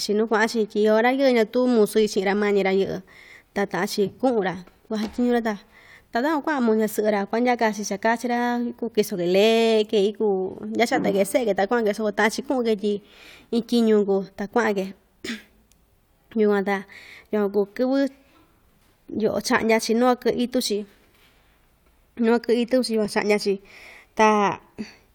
nuu kuaꞌa‑chi tyi iyo ra‑yɨɨ ñatuu musu yɨꞌɨ chiꞌin‑ra maa‑ñi‑ra yɨꞌɨ ta taꞌa‑chi kuꞌun‑ra kuasatyiñu‑ra ta ta takuan kuaꞌan maa ñasɨꞌɨ‑ra kuandyaka‑ke cha kachi‑ra kuu kɨso‑ke leeke ikuu ndachata ke seꞌe‑ke ta kuaꞌan‑ke soko taꞌan‑chi kuꞌun‑ke tyi iin tyiñu kuu ta kuaꞌa‑ke yukuan ta yukuan kuu kɨvɨ yoꞌo chaꞌndya‑chi nuu kuakɨꞌɨ itu‑chi nuu kuakɨꞌɨ itu‑chi yukuan chaꞌndya‑chi ta